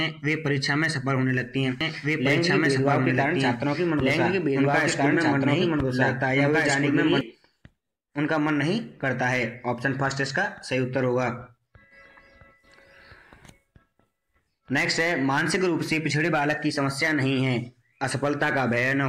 वे परीक्षा में सफल होने लगती हैं लैंगिक भेदभाव के कारण छात्रों की मनोदशा उनका स्कूल में मन नहीं लगता या वे जाने के लिए उनका मन नहीं करता है ऑप्शन फर्स्ट इसका सही उत्तर होगा नेक्स्ट है मानसिक रूप से पिछड़े बालक की समस्या नहीं है असफलता का भय न